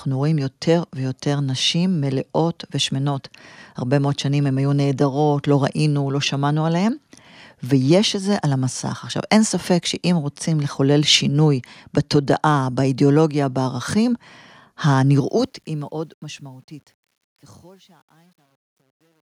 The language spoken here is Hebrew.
רואים יותר ויותר נשים מלאות ושמנות. הרבה מאוד שנים הן היו נהדרות, לא ראינו, לא שמענו עליהן, ויש את זה על המסך. עכשיו, אין ספק שאם רוצים לחולל שינוי בתודעה, באידיאולוגיה, בערכים, הנראות היא מאוד משמעותית. ככל שהעין שלנו תתרגל יותר